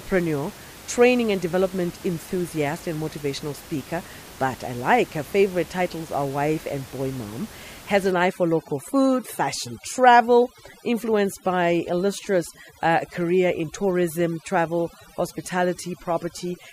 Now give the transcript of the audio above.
entrepreneur training and development enthusiast and motivational speaker, but I like her favorite titles are Wife and Boy Mom, has an eye for local food, fashion, travel, influenced by illustrious uh, career in tourism, travel, hospitality, property,